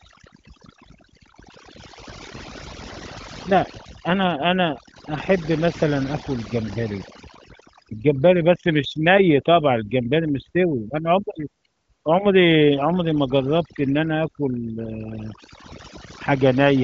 لا انا انا احب مثلا اكل جمبري الجمبري بس مش ني طبعا الجمبري مش سوي انا عمري عمري عمري ما جربت ان انا اكل حاجه نيه